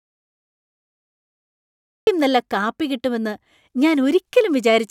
വാ നല്ല കാപ്പി കിട്ടുമെന്ന് ഞാൻ ഒരിക്കലും വിചാരിച്ചതല്ല